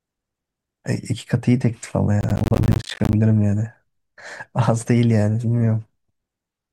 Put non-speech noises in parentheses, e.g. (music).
E, iki katı iyi teklif ama ya. Olabilir çıkabilirim yani. (laughs) Az değil yani bilmiyorum.